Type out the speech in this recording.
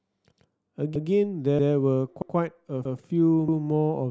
again there were quite a few more